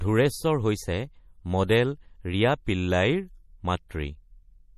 ধুৰ্ৰেশ্বৰ হৈছে মডেল ৰিয়া পিল্লাইৰ মাতৃ।